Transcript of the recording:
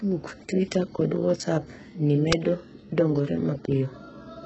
Facebook, twita, kod WhatsApp ni medo dongore mapiyo.